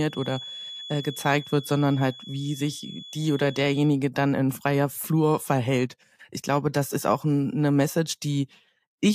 oder äh, gezeigt wird, sondern halt, wie sich die oder derjenige dann in freier Flur verhält. Ich glaube, das ist auch ein, eine Message, die ich